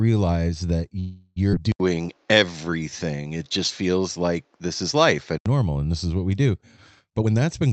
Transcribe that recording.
realize that you're doing everything. It just feels like this is life and normal and this is what we do. But when that's been